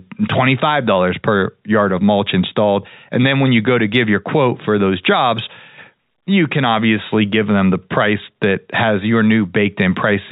$125 per yard of mulch installed. And then when you go to give your quote for those jobs, you can obviously give them the price that has your new baked in pricing